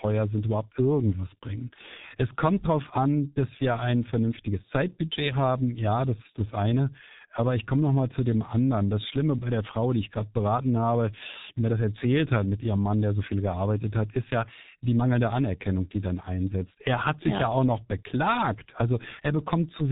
teuer sind, überhaupt irgendwas bringen. Es kommt darauf an, dass wir ein vernünftiges Zeitbudget haben. Ja, das ist das eine. Aber ich komme noch mal zu dem anderen. Das Schlimme bei der Frau, die ich gerade beraten habe, die mir das erzählt hat mit ihrem Mann, der so viel gearbeitet hat, ist ja die mangelnde Anerkennung, die dann einsetzt. Er hat sich ja, ja auch noch beklagt. Also er bekommt zu